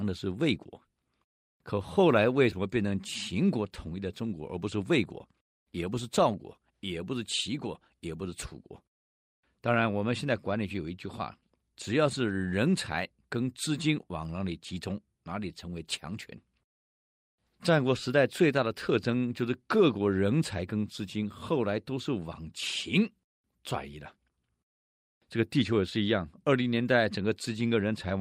的是魏国，可后来为什么变成秦国统一的中国，而不是魏国，也不是赵国，也不是齐国，也不是楚国？当然，我们现在管理局有一句话：只要是人才跟资金往哪里集中，哪里成为强权。战国时代最大的特征就是各国人才跟资金后来都是往秦转移的。这个地球也是一样，二零年代整个资金和人才